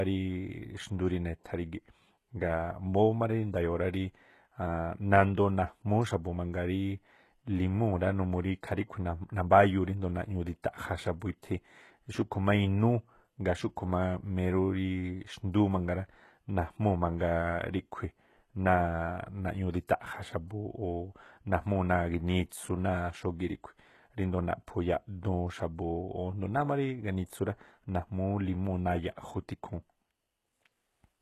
xndú ríiꞌ ne̱tha̱ rígi̱ꞌ. Ngaa̱ mbóó má rí nda̱yo̱o̱ rá rí nandoo najmúu̱ xa̱bu̱ mangaa rí limúu̱ rá numuu rí ikhaa ríꞌkhui̱ nambáyuu ríndoo̱ naꞌñuu díta̱ꞌja̱ xa̱bu̱ ithi, xúꞌkhu̱ má inúú, ngaa̱ xúꞌkhu̱ má mérú rí xndúú mangaa rá, najmúu̱ mangaa ríꞌkhui̱ náa̱ꞌ naꞌñuu ditaꞌja̱ xa̱bu̱, o̱ najmúu̱ náa̱ ginitsu. náa̱ xógíꞌ ríꞌkhui̱ ríndo̱o naꞌphu yaꞌduun xa̱bu̱ o̱ a̱jndo̱o náá má rí ganitsu rá, najmúú limúu̱ náa̱ yaꞌju̱ tikhuun.